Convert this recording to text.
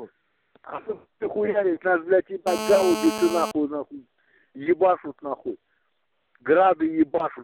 рот. А ты хуярить, нас, блядь, ебать, гаубицы нахуй, нахуй, ебашут нахуй. Грады ебашут,